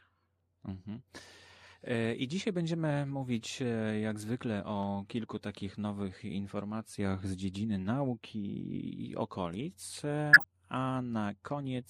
Mhm. E, I dzisiaj będziemy mówić e, jak zwykle o kilku takich nowych informacjach z dziedziny nauki i okolic, e, a na koniec